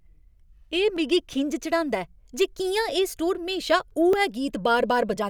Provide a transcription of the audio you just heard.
एह् मिगी खिंझ चढ़ांदा ऐ जे कि'यां एह् स्टोर म्हेशा उ'ऐ गीत बार बार